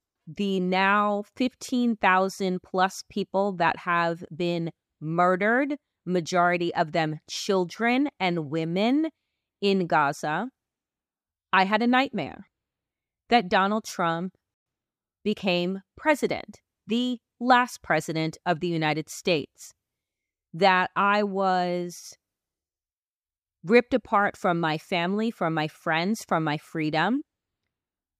the now 15,000 plus people that have been murdered, majority of them children and women in Gaza. I had a nightmare that Donald Trump became president, the last president of the United States, that I was ripped apart from my family, from my friends, from my freedom,